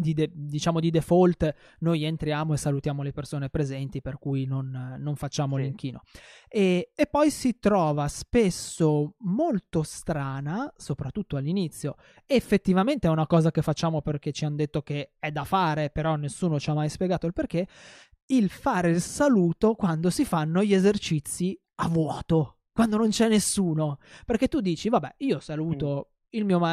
di de- diciamo di default noi entriamo e salutiamo le persone presenti per cui non, non facciamo sì. l'inchino e, e, poi si trova spesso molto strana soprattutto all'inizio effettivamente è una cosa che facciamo perché ci hanno detto che è da fare però nessuno ci ha mai spiegato il perché il fare il saluto quando si fanno gli esercizi a vuoto, quando non c'è nessuno, perché tu dici, vabbè, io saluto mm. il mio